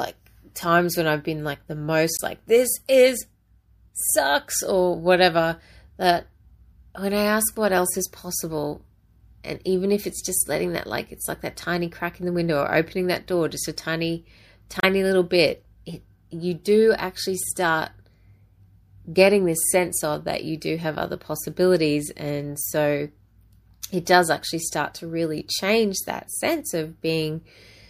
like times when I've been like the most like this is sucks or whatever that when I ask what else is possible and even if it's just letting that like it's like that tiny crack in the window or opening that door just a tiny tiny little bit it, you do actually start getting this sense of that you do have other possibilities and so it does actually start to really change that sense of being